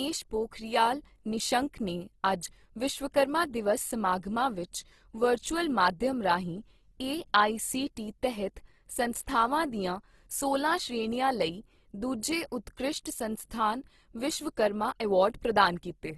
ਰਮੇਸ਼ ਪੋਖਰਿਯਾਲ ਨਿਸ਼ੰਕ ਨੇ ਅੱਜ ਵਿਸ਼ਵਕਰਮਾ ਦਿਵਸ ਸਮਾਗਮਾਂ ਵਿਚ ਵਰਚੂਆਲ ਮਾਧਿਆਮ ਰਾਹੀਂ ਏਆਈਸੀਟੀ ਤਹਿਤ ਸੰਸਥਾਵਾਂ ਦੀਆਂ ਸੋਲਾਂ ਸ਼੍ਰੇਣੀਆਂ ਲਈ ਦੂਜੇ ਉਤਕ੍ਰਿਸ਼ਟ ਸੰਸਥਾਨ ਵਿਸ਼ਵਕਰਮਾ ਐਵਾਰਡ ਪ੍ਰਦਾਨ ਕੀਤੇ।